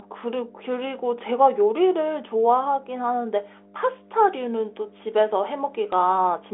그리고, 그리고 제가 요리를 좋아하긴 하는데, 파스타류는 또 집에서 해 먹기가